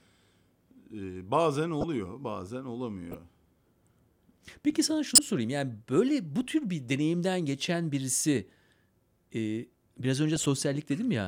e, bazen oluyor bazen olamıyor. Peki sana şunu sorayım yani böyle bu tür bir deneyimden geçen birisi e, biraz önce sosyallik dedim ya